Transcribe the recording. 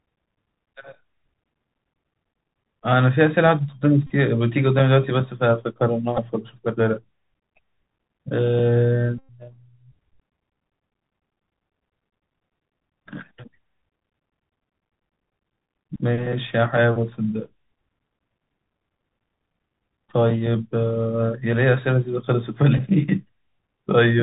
أنا في أسئلة عدت قدامي كتير بتيجي قدامي دلوقتي بس ف- فكرناها فبشوف لك غيرها ماشي هحاول صدق طيب آه، هي ليه أسئلة لذيذة خلصت ولا إيه؟ طيب